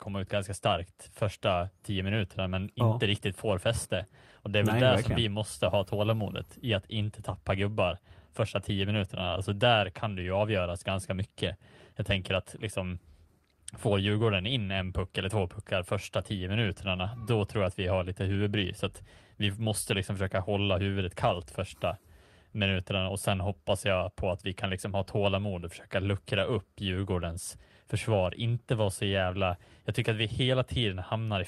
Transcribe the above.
komma ut ganska starkt första tio minuterna, men ja. inte riktigt får fäste. Och det är väl Nej, där verkligen. som vi måste ha tålamodet i att inte tappa gubbar första tio minuterna. Alltså där kan det ju avgöras ganska mycket. Jag tänker att liksom får Djurgården in en puck eller två puckar första tio minuterna, då tror jag att vi har lite huvudbry. Så att vi måste liksom försöka hålla huvudet kallt första minuterna och sen hoppas jag på att vi kan liksom ha tålamod och försöka luckra upp Djurgårdens försvar. Inte vara så jävla... Jag tycker att vi hela tiden hamnar i